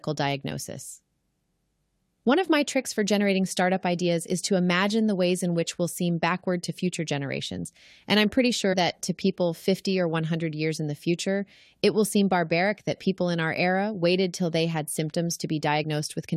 diagnosis. One of my tricks for generating startup ideas is to imagine the ways in which will seem backward to future generations. And I'm pretty sure that to people 50 or 100 years in the future, it will seem barbaric that people in our era waited till they had symptoms to be diagnosed with